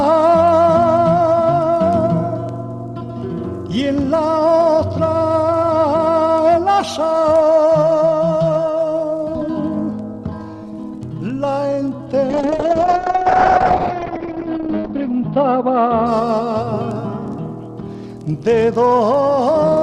y en la otra el asado la gente le preguntaba de dónde